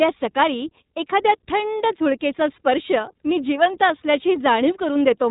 सकाळी एखाद्या थंड झुळकेचा स्पर्श, मी जिवंत असल्याची जाणीव करून देतो